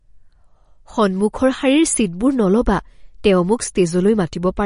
সন্মুখৰ শাৰীৰ ছীটবোৰ নল'বা। তেওঁ মোক ষ্টেজলৈ মাতিব